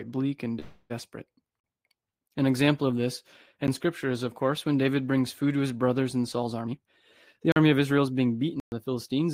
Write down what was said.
bleak and desperate. An example of this in Scripture is, of course, when David brings food to his brothers in Saul's army. The army of Israel is being beaten the Philistines,